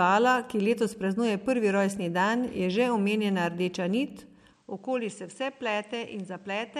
ki letos praznuje prvi rojstni dan je že omenjena rdeča nit, okoli se vse plete in zaplete,